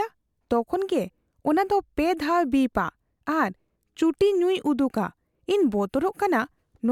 ᱛᱚᱠᱷᱚᱱ ᱜᱮ ᱚᱱᱟ ᱫᱚ ᱯᱮ ᱫᱷᱟᱣᱮ ᱵᱤᱯᱼᱟ ᱟᱨ ᱪᱩᱴᱤ ᱧᱩᱤ ᱩᱫᱩᱜᱼᱟ ᱾ ᱤᱧ ᱵᱚᱛᱚᱨᱚᱜ ᱠᱟᱱᱟ